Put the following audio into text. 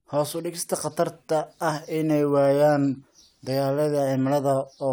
Hoos u dhigista khatarta ah inay waayaan dalagyada cimilada oo